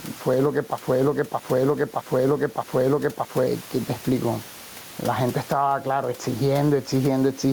fue lo que pasó, ¿qué te explico? La gente estaba, claro, exigiendo, exigiendo,